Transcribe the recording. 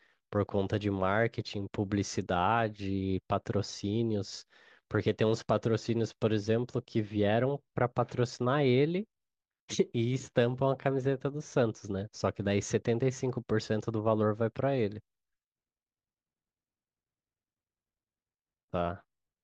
por conta de marketing, publicidade, patrocínios, porque tem uns patrocínios, por exemplo, que vieram para patrocinar ele e estampam a camiseta do Santos, né? Só que daí 75% do valor vai para ele, tá?